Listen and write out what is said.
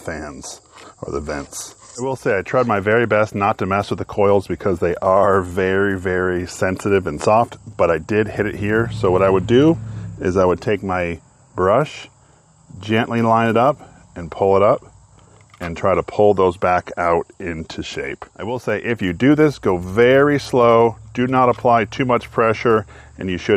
fans or the vents. I will say I tried my very best not to mess with the coils because they are very, very sensitive and soft, but I did hit it here. So what I would do is I would take my brush gently line it up and pull it up and try to pull those back out into shape. I will say if you do this, go very slow, do not apply too much pressure, and you should